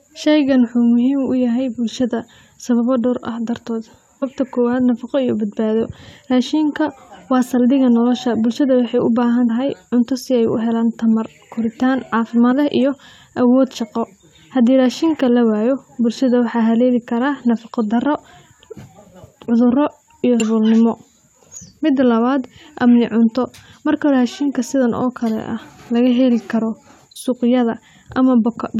Sheygan wuxu muhim uyahay bulshado sababo dor dartot, sababti kowad nafaqo iyo badbado, rashinda wa saldiga nolosha bulshada waxay ubahantahy cunto sii aay uhelan tamar, koritan cafimad leh iyo awod shaqo, hadi rashinka lawayo bulshada waxa haleli kara nafaqo daro, cuduro iyo sabol nimo, mida labad marka rashinka sidaan oo kale lagaa heli karo suqyada ama